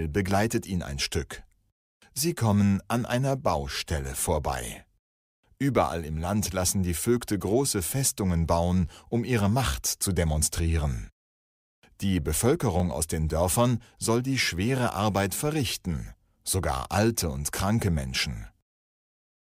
begleitet ihn ein Stück. Sie kommen an einer Baustelle vorbei. Überall im Land lassen die Vögte große Festungen bauen, um ihre Macht zu demonstrieren. Die Bevölkerung aus den Dörfern soll die schwere Arbeit verrichten, sogar alte und kranke Menschen.